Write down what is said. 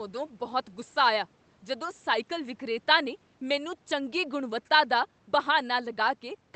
ਉਦੋਂ ਬਹੁਤ ਗੁੱਸਾ ਆਇਆ ਜਦੋਂ ਸਾਈਕਲ ਵਿਕਰੇਤਾ ਨੇ ਮੈਨੂੰ ਚੰਗੀ ਗੁਣਵੱਤਾ ਦਾ ਬਹਾਨਾ ਲਗਾ ਕੇ